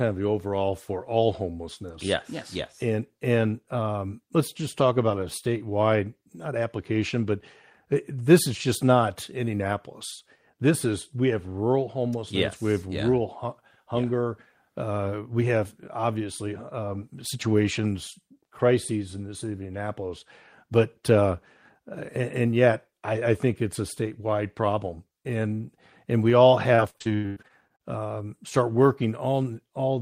kind of the overall for all homelessness. Yes. Yes. Yes. And and um, let's just talk about a statewide not application, but uh, this is just not Indianapolis. This is we have rural homelessness. Yes. We have yeah. rural hu- hunger. Yeah. Uh, we have obviously um, situations, crises in the city of Indianapolis, but uh, and, and, yet I, I think it's a statewide problem, and and we all have to um, start working on all